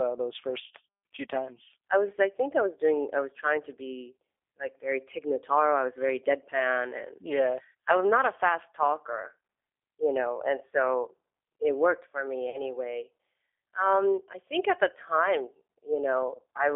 uh, those first few times? I was I think I was doing I was trying to be like very Tig Notaro. I was very deadpan and yeah. I'm not a fast talker, you know, and so it worked for me anyway. Um, I think at the time, you know, I